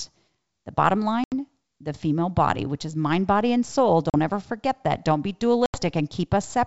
The bottom line the female body, which is mind, body, and soul. Don't ever forget that. Don't be dualistic and keep us